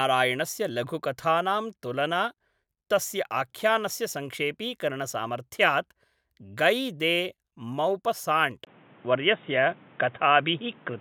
नारायणस्य लघुकथानां तुलना, तस्य आख्यानस्य संक्षेपीकरणसामर्थ्यात् गै दे मौपस्साण्ट् वर्यस्य कथाभिः